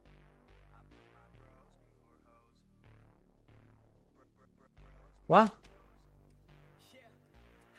Va?